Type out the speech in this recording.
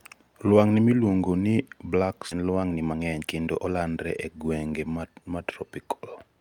lwang'ni miluongoni black en lwang'ni mang'eny kendo olandre e gwenge matropical